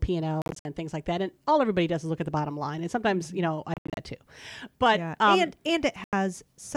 P and Ls and things like that. And all everybody does is look at the bottom line. And sometimes you know I do that too, but yeah. um, and and it has such